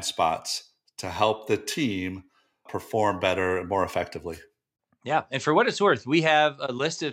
spots to help the team perform better and more effectively. Yeah. And for what it's worth, we have a list of